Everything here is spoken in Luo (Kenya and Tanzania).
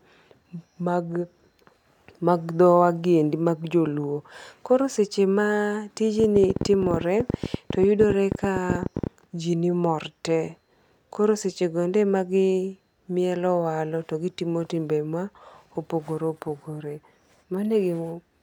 mag dhowa giendi mag Joluo. Koro seche ma tijni timore toyudore ka ji mor te. Koro seche goendi magimielo owalo to gitimo timbe mopogore opogore. Mano egima